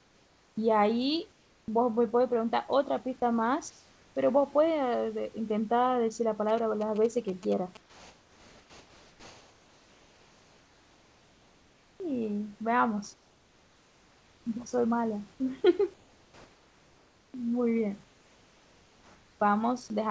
Y ahí vos me podés preguntar otra pista más, pero vos puedes eh, intentar decir la palabra las veces que quieras. Y veamos, yo soy mala. Muy bien, vamos,